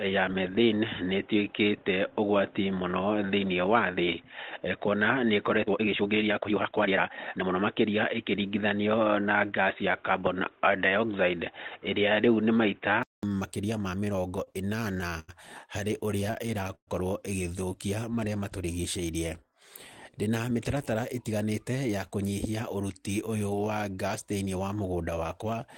ya Methane nĩ ĩtwĩĩkĩte ũgwati mũno thĩinĩ wa thĩ, kuona nĩkoretwo ĩgĩcũngĩrĩria kũhiũha kwa rĩera, na mũno makĩrĩa ĩkĩringithanio na ngaci ya Carbon Dioxide ĩrĩa rĩu nĩ maita makĩria ma mĩrongo ĩnana harĩ ũrĩa ĩrakorwo ĩgĩthũkia marĩa matũrigicĩirie, ndĩna mĩtaratara ĩtiganĩte ya kũnyihia ũruti ũyũ wa ngaci thĩinĩ wa mũgũnda wakwa,